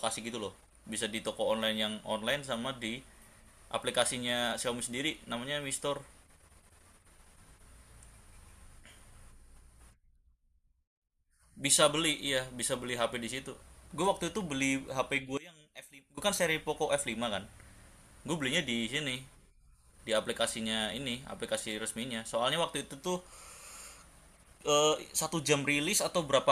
lokasi gitu loh. Bisa di toko online yang online sama di aplikasinya Xiaomi sendiri namanya Mistor bisa beli iya bisa beli HP di situ gue waktu itu beli HP gue yang f lima gue kan seri Poco f lima kan gue belinya di sini di aplikasinya ini aplikasi resminya soalnya waktu itu tuh eh, satu jam rilis atau